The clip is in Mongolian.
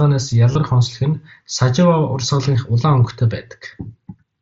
малгайнаас ялгарах онцлог нь Сажава урсгалынх улаан өнгөтэй байдаг.